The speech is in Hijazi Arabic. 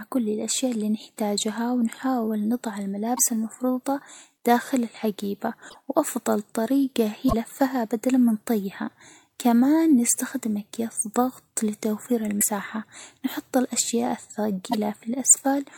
كل الأشياء اللي نحتاجها، ونحاول نضع الملابس المفروضة داخل الحجيبة، وأفضل طريجة هي لفها بدل من طيها، كمان نستخدم أكياس ضغط لتوفير المساحة، نحط الأشياء الثجيلة في الأسفل